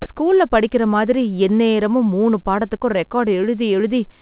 ஸ்கூல்ல படிக்கற மாதிரி, எந்நேரமும் மூணு பாடத்துக்கும் ரெக்கார்ட் எழுதி எழுதி